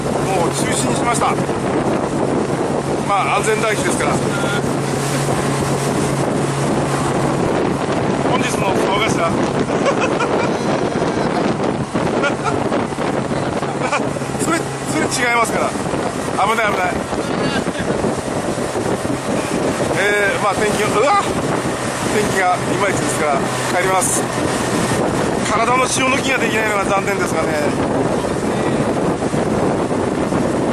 中止にしましたまあ安全第一ですから本日の総頭 それそれ違いますから危ない危ないえー、まあ天気がうわ天気がいまいちですから帰りますの潮抜木ができないのが残念ですがね